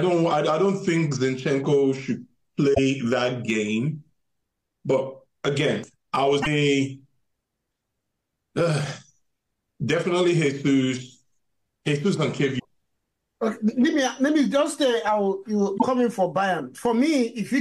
don't. I, I don't think Zinchenko should play that game. But again, I would say uh, definitely Jesus, Jesus and Kiwior. Okay, let me let me just say I will you come in for Bayern. For me, if you